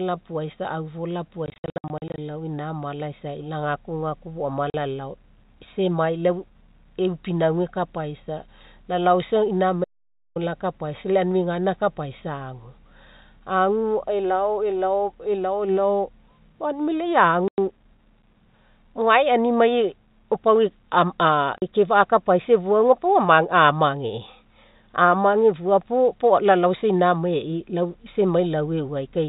lapuaisa aufo lapuaisa lamai lalao ina ama laisa lagakugaku foama lalao isa emai leu pinauga ekapaisa lau lalao isa ina ama lakapaisa, lai aunimai gaina akapaisa agu. Agu elao elao elao elao pau aunimai lai agu gae aunimai ekefa'a akapaisa efua auga amage efua puo lalao gae isa ina ama e'i ke isa emai lau euai